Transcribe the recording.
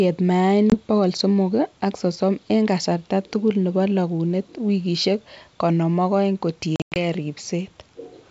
mayaik 330 en kasarta tugul nebo lagunet wikisiek 52 kotiengei ripset.